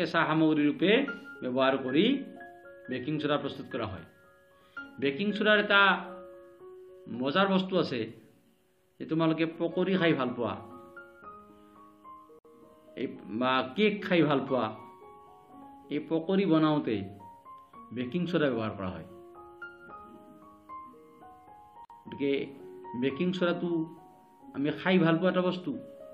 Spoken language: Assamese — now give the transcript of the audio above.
কেঁচা সামগ্ৰীৰূপে ব্যৱহাৰ কৰি বেকিং চোডা প্ৰস্তুত কৰা হয় বেকিং চোডাৰ এটা মজাৰ বস্তু আছে যে তোমালোকে পকৰি খাই ভাল পোৱা এই বা কেক খাই ভাল পোৱা এই পকৰি বনাওঁতে বেকিং চোডা ব্যৱহাৰ কৰা হয় গতিকে বেকিং চোডাটো আমি খাই ভাল পোৱা এটা বস্তু